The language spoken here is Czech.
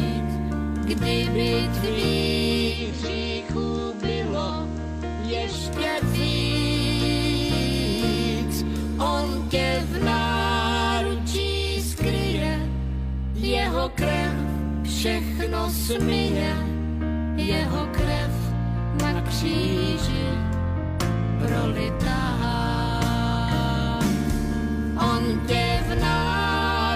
kdyby tvých hříchů bylo ještě jeho krev všechno smije, jeho krev na kříži prolitá. On tě v náručí